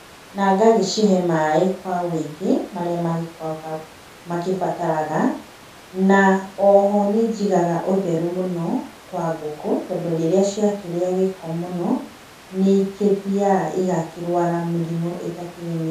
na ngagĩcihe maĩ kwa ũingĩ marĩa magĩbataraga, na oho nĩ njigaga ũtheru mũno wa ngũkũ, tondũ rĩrĩa ciakĩrĩa gĩko mũno nĩ igĩthiaga igakĩrwara mĩrimũ ĩtakĩrĩ